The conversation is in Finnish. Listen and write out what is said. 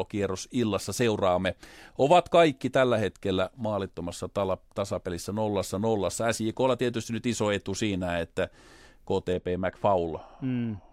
illassa seuraamme, ovat kaikki tällä hetkellä maalittomassa tala- tasapelissä nollassa nollassa. on tietysti nyt iso etu siinä, että KTP McFaul mm.